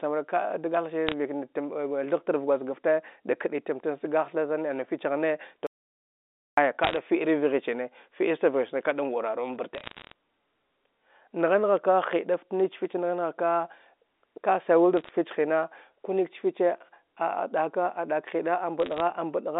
cha mbala ka’a dgah tha shor va ik nada thagh traf gwajgafte de kaɗitamta cha dgah tha zane ana fichagh ne tu hraya ka’a da fiari vghichane fi’ista ughi chane ka’a da ngu rarun mbarfe ngha-nghaka hiɗafta nich dich hina kunik cha fiche a zaka a dak hida ambagha ambadgha